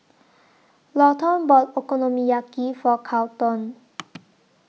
Lawton bought Okonomiyaki For Carlton